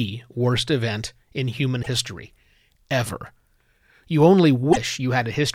worst event, in human history. Ever. You only wish you had a history